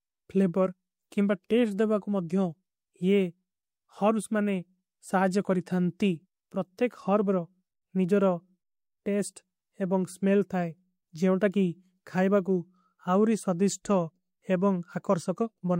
ଫ୍ଲେବର କିମବା ଟେସ୍ଟ ଦଵା କୂଆ। ମଧ୍ଯୋଂ ଯେ ହର୍ବ୍ସ ମାନେ ସାଜଯ କରୀ ଥାଂତୀ ପ୍ରତ୍ତେକ ହର୍ବ୍ରୋ। ନିଜରୋ ଟେସ୍ଟ ଏବଂଗ ସ୍ମେଲ ଥାଈ ଜେଵଂଟା କୀ ଖାଈବା। କୂଆ ଆଉରୀ ସ୍ଵାଧିସ୍ଠୋ ଏବଂଗ ଅକରସକୋ